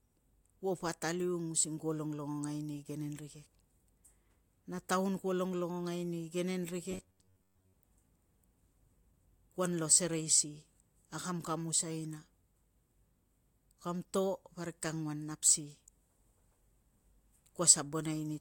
kuo pataliung using kuo longlongongai ani igenen rikek. Na taun kuo longlongongai ni igenen rikek kuon lo serei si akamkamusai ina kam to parik ka anguan nap si ka sabonai ni